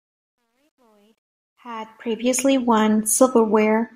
Larry Lloyd had previously won silverware